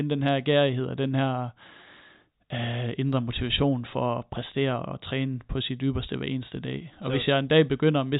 den her gærighed og den her øh, indre motivation for at præstere og træne på sit yderste hver eneste dag. Og så hvis jeg en dag begynder at